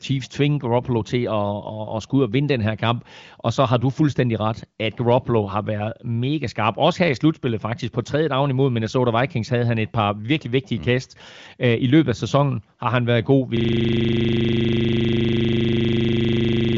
Chiefs tvinge Garoppolo til at, at, at skulle ud og vinde den her kamp? Og så har du fuldstændig ret, at Garoppolo har været mega skarp. Også her i slutspillet faktisk. På tredje dagen imod Minnesota Vikings havde han et par virkelig vigtige mm. kast. Mm. Øh, I løbet af sæsonen har han været god. Vi